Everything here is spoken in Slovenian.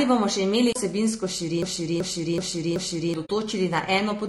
bomo še imeli vsebinsko širino osredotočili na eno